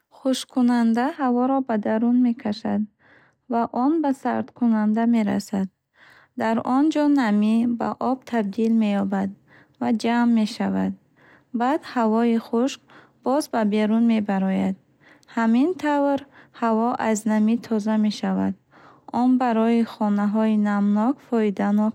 Хушккунанда ҳаворо ба дарун мекашад ва он ба сардкунанда мерасад. Дар он ҷо намӣ ба об табдил меёбад ва ҷамъ мешавад. Баъд ҳавои хушк боз ба берун мебарояд. Ҳамин тавр, ҳаво аз намӣ тоза мешавад. Он барои хонаҳои намнок фоиданок